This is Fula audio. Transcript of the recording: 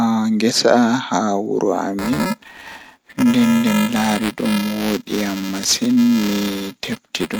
nder wuro nafiiji